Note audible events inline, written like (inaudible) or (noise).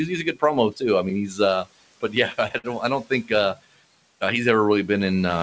he's a good promo too. I mean he's uh, but yeah (laughs) I don't I don't think. Uh, uh, he's ever really been in, uh,